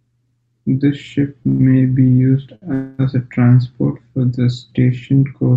This ship may be used as a transport for the stationed coast